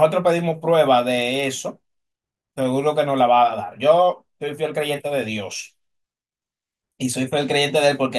nosotros pedimos prueba de eso, seguro que nos la va a dar. Yo soy fiel creyente de Dios y soy fiel creyente de Él porque